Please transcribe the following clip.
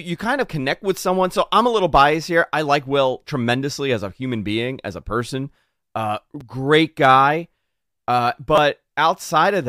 you kind of connect with someone. So I'm a little biased here. I like Will tremendously as a human being, as a person. Uh, great guy. Uh, but outside of